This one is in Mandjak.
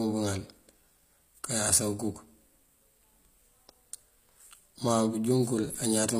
kun pëŋal, kayása uguk. Má pëjúŋ kël añaţ